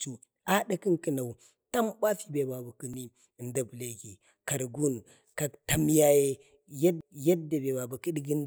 ada kən kəno tamba achi babu kznchini əmda a bəlegi. kargun ko kak tam yaye. yadda babe kədgən